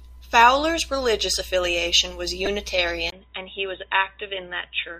Fowler's religious affiliation was Unitarian, and he was active in that church.